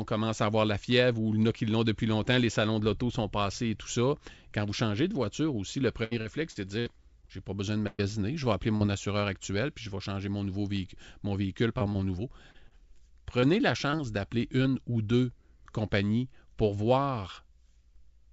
commence à avoir la fièvre, ou le l'ont depuis longtemps, les salons de l'auto sont passés et tout ça. Quand vous changez de voiture aussi, le premier réflexe, c'est de dire j'ai pas besoin de magasiner, je vais appeler mon assureur actuel, puis je vais changer mon, nouveau mon véhicule par mon nouveau. Prenez la chance d'appeler une ou deux compagnies pour voir